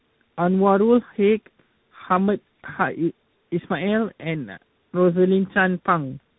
Anwarul Haque Hamed hi Ismail and Rosaline Chan Pang